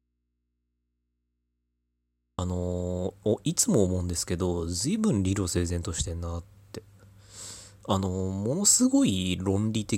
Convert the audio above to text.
あのいつも思うんですけど随分理路整然としてんなってあのものすごい論理